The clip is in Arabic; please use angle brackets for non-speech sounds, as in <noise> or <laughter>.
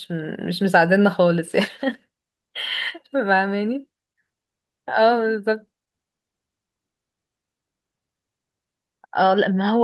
مش مساعديننا خالص يعني <laughs> فاهماني اه بالظبط اه لا ما هو